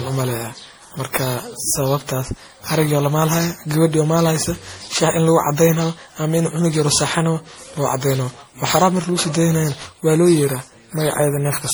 waa loo